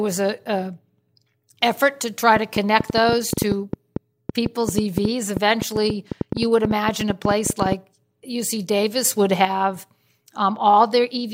was a, a effort to try to connect those to people's EVs. Eventually, you would imagine a place like UC Davis would have um, all their EV